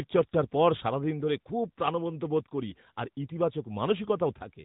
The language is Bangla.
শরীরচর্চার পর সারাদিন ধরে খুব প্রাণবন্ত বোধ করি আর ইতিবাচক মানসিকতাও থাকে।